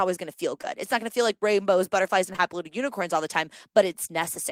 always going to feel good. It's not going to feel like rainbows, butterflies and happy little unicorns all the time, but it's necessary.